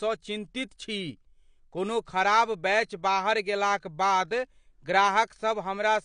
सँ चिन्तित छी, कोनो खराब बैच बाहर गेलाक बाद ग्राहकसभ